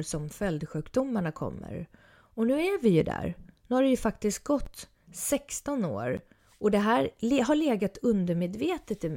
som följdsjukdomarna kommer. Och nu är vi ju där. Nu har det ju faktiskt gått 16 år och det här har legat undermedvetet i